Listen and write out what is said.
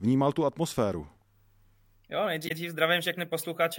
vnímal tu atmosféru? Jo, nejdřív, nejdřív zdravím všechny posluchače